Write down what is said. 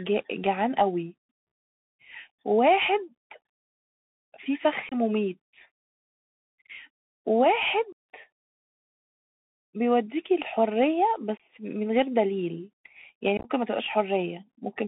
جا- جعان قوي واحد فيه فخ مميت واحد بيوديكي الحرية بس من غير دليل يعني ممكن ما تبقاش حرية ممكن